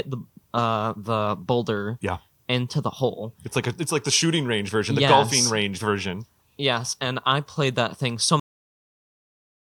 the uh, the boulder yeah. into the hole. It's like a, it's like the shooting range version, the yes. golfing range version. Yes, and I played that thing so